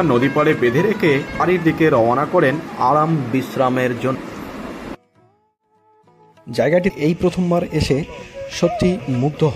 নদী পাড়ে বেঁধে রেখে বাড়ির দিকে রওনা করেন আরাম বিশ্রামের জন্য জায়গাটিতে এই প্রথমবার এসে সত্যি মুগ্ধ